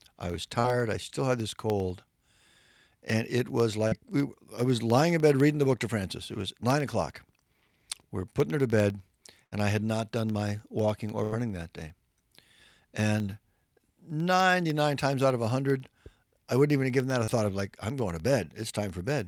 I was tired. I still had this cold. And it was like we, I was lying in bed reading the book to Francis. It was nine o'clock. We are putting her to bed, and I had not done my walking or running that day. And 99 times out of 100, I wouldn't even have given that a thought. of like, I'm going to bed. It's time for bed.